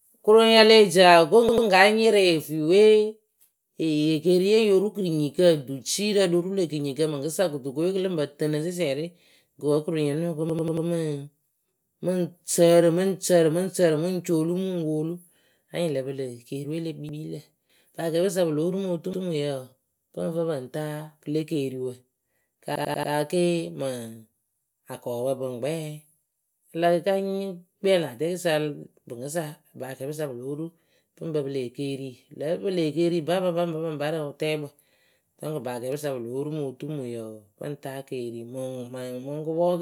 kroŋyǝ le ca ko ŋ ka yɩrɩ fiwe ekeeriye yoru kinyikǝ dujiirǝ lo ru lǝ kinyikǝ kɨtukǝ we kɨ lɨŋ pɨ pǝ tɨnɨ sɩsɩrɩ gɨ wǝ kroŋyǝ noko mɨŋ mɨŋ sǝrɨ mɨŋ sǝrɨ mɨŋ sǝrɨ mɨŋ coolu mɨŋ woolu ɛnyɩŋ lǝ pɨlɨ keriwe le kpii lǝ, bakɛɛpɨsa pɨ lóo ru motuiyǝ wɔɔ pɨŋ fɨ pɨŋ ta pɨle keeriwǝ kaake mɨŋ akɔɔpǝ bɨŋ kpɛɛ ɛɛ pɨla ka kpɛŋ lä atɛɛkɨsa mɨŋkɨsa bakɛɛpɨsa pɨ lóo ru. pɨŋ pɨ pɨlɨ ekeeri. pɨlǝ pɨlɨ ekeeri baŋba baŋba baŋba rɨ wɨtɛɛkpǝ dɔŋkǝ bakɛɛpɨsa pɨ lóo ru motumui wɔɔ pɨŋ ta keriwu mɨŋ kɨpɔɔkǝ.